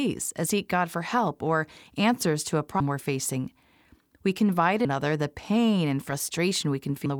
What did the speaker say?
delays as seek God for help or answers to a problem we're facing. We confided another the pain and frustration we can feel in the